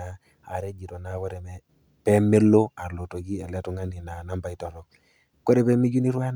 are pee melo alotoki ele tung'ani naa inambai torok. Kore pe miyeu niruaya